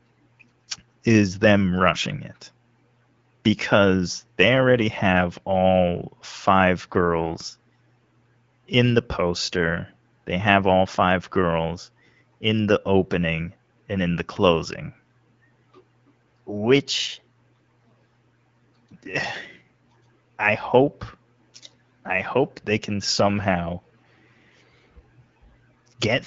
is them rushing it because they already have all five girls in the poster. They have all five girls in the opening and in the closing, which I hope, I hope they can somehow get